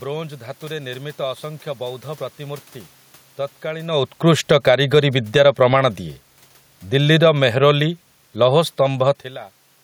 Bronze ଧାତୁରେ ନିର୍ମିତ ଅସଂଖ୍ୟ ବୌଦ୍ଧ ପ୍ରତିମୂର୍ତି ତତ୍କାଳୀନ ଉତ୍କୃଷ୍ଟ କାରିଗରୀ ବିଦ୍ୟାର ପ୍ରମାଣ ଦିଏ । ଦିଲ୍ଲୀର ମେହ୍‌ରୌଲି ଲୌହସ୍ତମ୍ଭ ଥିଲା